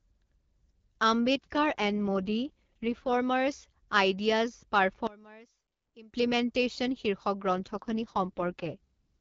Ambedkar and Modi reformers ideas performers implementation শীৰ্ষক গ্ৰন্থখনি সম্পৰ্কে